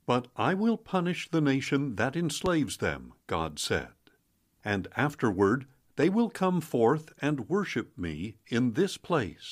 But I will punish the nation that enslaves them, God said and afterward they will come forth and worship me in this place.